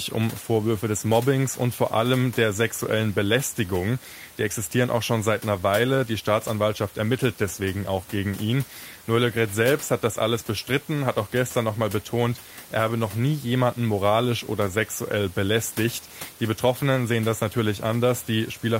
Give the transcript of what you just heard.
um Vorwürfe des Mobbings und vor allem der sexuellen Belästigung Belästigung. Die existieren auch schon seit einer Weile. Die Staatsanwaltschaft ermittelt deswegen auch gegen ihn. Nur Le Gret selbst hat das alles bestritten, hat auch gestern nochmal betont, er habe noch nie jemanden moralisch oder sexuell belästigt. Die Betroffenen sehen das natürlich anders. Die